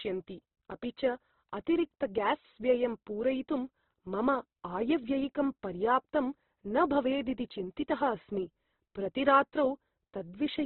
अपि च अतिरिक्तग्यास्व्ययं पूरयितुं मम आयव्ययिकं पर्याप्तं न भवेदिति चिन्तितः अस्मि, प्रतिरात्रौ तद्विषये